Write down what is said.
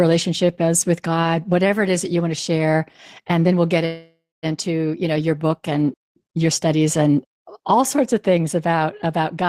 relationship is with god whatever it is that you want to share and then we'll get into you know your book and your studies and all sorts of things about about